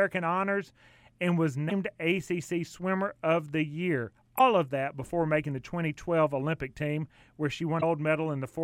American honors, and was named ACC Swimmer of the Year. All of that before making the 2012 Olympic team, where she won gold medal in the